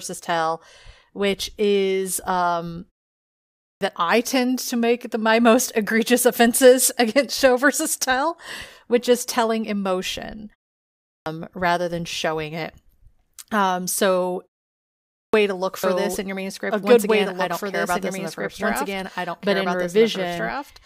versus tell, which is um, that I tend to make the, my most egregious offenses against show versus tell, which is telling emotion um, rather than showing it. Um, so, way to look for this in your manuscript, once again, I don't care about this in the first draft, but in revision,